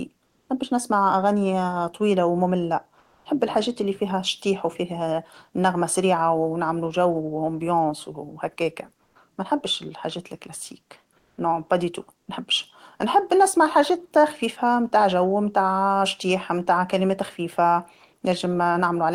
ما نحبش نسمع أغاني طويله وممله، نحب الحاجات اللي فيها الشطيح وفيها نغمه سريعه ونعملو جو وحماس وهكاكا، ما نحبش الحاجات الكلاسيك، لا على الإطلاق ما نحبش، نحب نسمع حاجات خفيفه متاع جو متاع شطيح متاع كلمات خفيفه، نجم نعملو